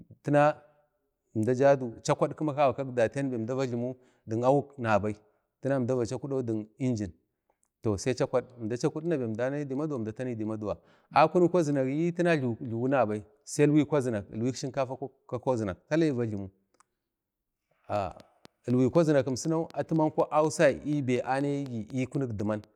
tina əmda dadu chakwad gina kak datiyan nabai tana əmda va chakudau dikyinjin əmda chakuduwa bai əmda anayidu maduwa əmda tanidu akunu kwazinak yi tana kwa jlibi nabai sai ilwaik kwazinak ilwaik shinkafa ilwaik kwazinak tala ni va jlimu, ilwaik kwazinak kinkinau atiyau bai ausai anayindu ə diman